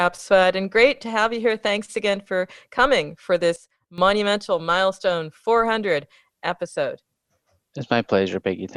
perhaps, Fouad. And great to have you here. Thanks again for coming for this monumental milestone 400 episode. It's my pleasure, Peggy.